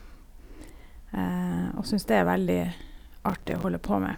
Og syns det er veldig artig å holde på med.